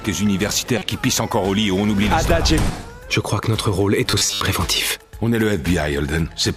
tes universitaires qui pissent encore au lit ou on oublie Adage. Je crois que notre rôle est aussi préventif. On est le FBI, Holden. C'est